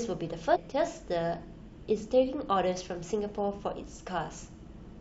will be the first that Tesla is taking orders from Singapore for its cars